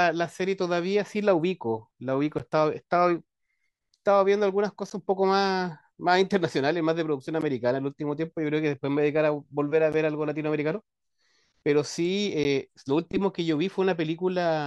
la serie todavía, sí la ubico. La ubico, estaba, estaba viendo algunas cosas un poco más, más internacionales, más de producción americana en el último tiempo. Yo creo que después me dedicaré a volver a ver algo latinoamericano. Pero sí, eh, lo último que yo vi fue una película